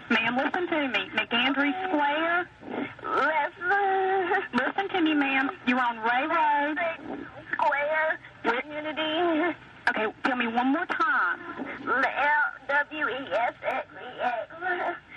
Ma'am, listen to me. McAndrew Square. Listen. Uh, listen to me, ma'am. You're on Rea Road. Square Community. Okay, tell me one more time. WEX.